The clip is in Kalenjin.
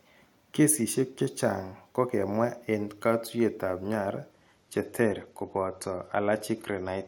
Kesiisyek chechang kokemwa en katuiyetab nyar cheteer kobooto allergic rhinitis.